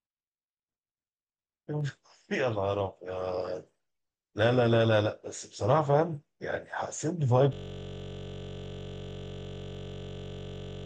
يا نهار ابيض لا لا لا لا لا بس بصراحه فاهم يعني حسيت بفايبس